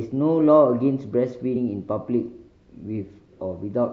is no law against breastfeeding in public with or without